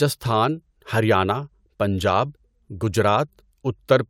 Rajasthan, Haryana, Punjab, Gujarat, Uttar